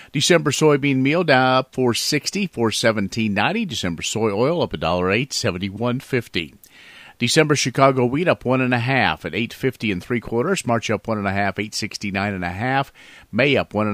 December soybean meal down up four sixty, four seventeen ninety. December soy oil up a dollar eight, seventy one fifty. December Chicago wheat up one and a half at eight fifty and three quarters. March up one and a half, eight sixty nine and a half. May up one and